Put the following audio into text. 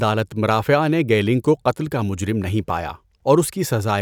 عدالت مرافعہ نے گیلنگ کو قتل کا مجرم نہیں پایا اور اس کی سزائے